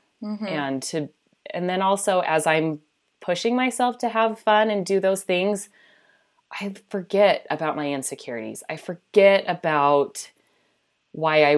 mm-hmm. and to and then also as I'm pushing myself to have fun and do those things, I forget about my insecurities. I forget about why I